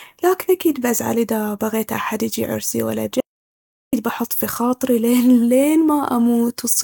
لكن أكيد بزعل اذا بغيت أحد يجي عرسي ولا جا، وأكيد بحط في خاطري لين ما أموت وتصير